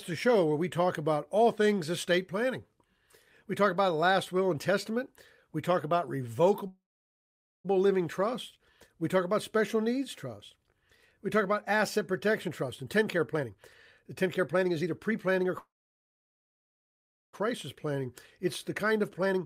the show where we talk about all things estate planning. We talk about a last will and testament. We talk about revocable living trust. We talk about special needs trust. We talk about asset protection trust and TenCare planning. The TenCare planning is either pre planning or crisis planning. It's the kind of planning